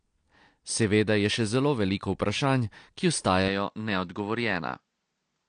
Seveda je še zelo veliko vprašanj, ki ostajajo neodgovorjena.